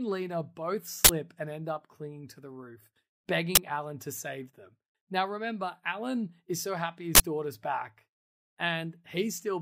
and Lena both slip and end up clinging to the roof, begging Alan to save them. Now remember, Alan is so happy his daughter's back, and he still